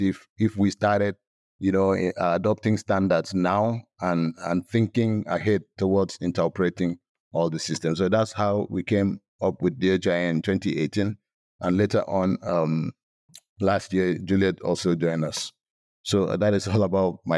if we started, you know, eh, adopting standards now and, and thinking ahead towards interoperating all the systems. So that's how we came up with DHI in 2018. And later on, um, last year, Juliet also joined us. So uh, that is all about